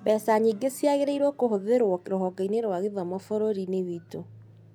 Mbeca nyingĩ ciagĩrĩrũo kũhũthĩrwo rũhonge-inĩ rwa gĩthomo bũrũri-inĩ witũ